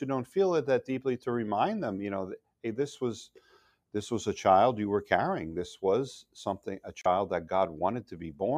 who don't feel it that deeply, to remind them, you know, that, hey, this was this was a child you were carrying. This was something a child that God wanted to be born,